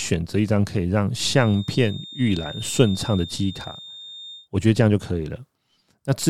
选择一张可以让相片预览顺畅的记忆卡，我觉得这样就可以了。那至